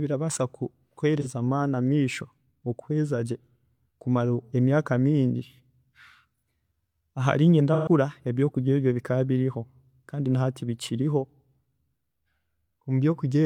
ebirabaasa ku- kuheereza amaani amaisho okuhweeza gye kumara emyaaka mingi, aharinye ndakura ebyokurya ebyo bikaba biriho kandi nahati bikiriho. Mubyokurya